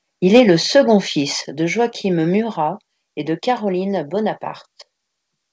il est le second fils de Joachim Murat et de Caroline Bonaparte.